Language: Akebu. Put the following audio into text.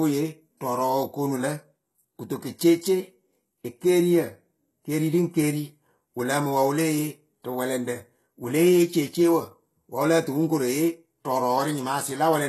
wɨ yee rɔɔrɔwǝ wɨ koonu lǝ. kɨto kɨ ceece ekeriyǝ kerirɨŋkeri wɨ lǝǝmɨ wǝ wɨ lée yee rɨ wɛlɛŋɖǝ wɨ lée yee ceceewǝ wǝ wɨ lǝ tɨ wɨŋ kore yee rɔɔrɔwǝ rɨ nyɩmasɩ la wɛlɛŋɖǝ.